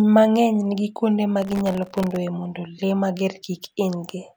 mang'eny nigi kuonde ma ginyalo pondoe mondo le mager kik hinygi.